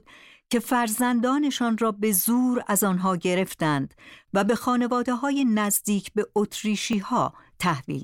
که فرزندانشان را به زور از آنها گرفتند و به خانواده های نزدیک به اتریشی ها تحویل